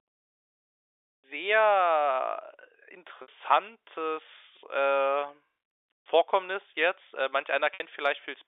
sehr interessantes Vorkommnis jetzt. manch einer kennt vielleicht Phil